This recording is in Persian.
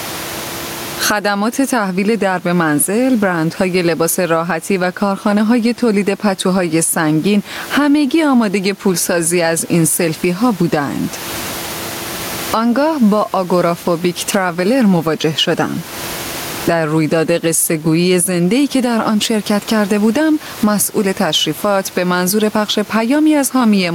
خدمات تحویل درب منزل، برندهای لباس راحتی و کارخانه های تولید پتوهای سنگین همگی آماده پولسازی از این سلفی ها بودند. آنگاه با آگورافوبیک تراولر مواجه شدم. در رویداد گویی زنده‌ای که در آن شرکت کرده بودم، مسئول تشریفات به منظور پخش پیامی از حامی